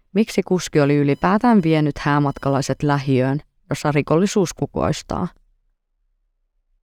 miksi kuski oli ylipäätään vienyt häämatkalaiset lähiöön, jossa rikollisuus kukoistaa.